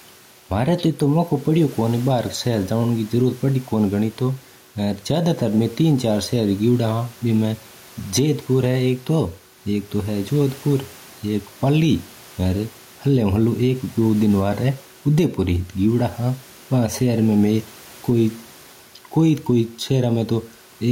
म्हारा तो इत्‍तो मोक्‍को पडयो कोनी इत्‍तो बार शहर जावना रो। ज्यादातर में तीन चार ही शहर गया था। भीमो जोधपुर है एक तो। एक है पाली। और एक हल्‍लो हल्‍लो तीन चार दिन उदयपुर भी गया था। कोई शहर में तू तीन